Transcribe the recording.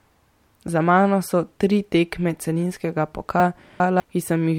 Za mano so tri tekme celinskega pokala, ki sem jih